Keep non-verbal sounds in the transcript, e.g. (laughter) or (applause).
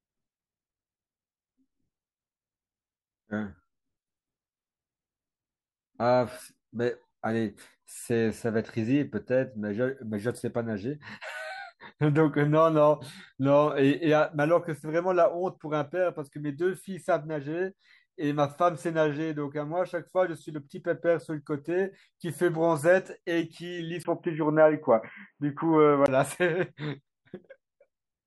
Hein. Ah, mais allez, c'est, ça va être easy peut-être, mais je, mais je ne sais pas nager. (laughs) Donc, euh, non, non, non. Et, et, euh, mais alors que c'est vraiment la honte pour un père parce que mes deux filles savent nager et ma femme sait nager. Donc, à moi, à chaque fois, je suis le petit pépère sur le côté qui fait bronzette et qui lit son petit journal, quoi. Du coup, euh, voilà, (laughs) c'est